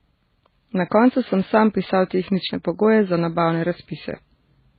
Na koncu sem sam pisal tehnične pogoje za nabavne razpise.